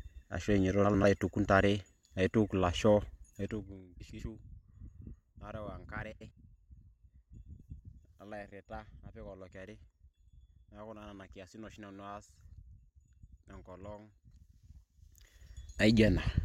ashu ainyototo nalo aituku ntare naituku ilasho naituku nkishu narew enkare nalo airrita napik olokeri neeku naa nena kiasin oshi nanu aas enkolong naijo ena.